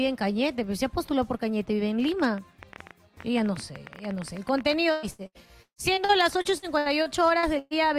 en Cañete, pero se postulado por Cañete, vive en Lima. Y Ya no sé, ya no sé. El contenido dice, siendo las 8.58 horas del día